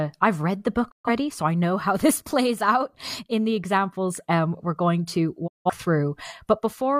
a I've read the book already, so I know how this plays out in the examples um, we're going to walk through. But before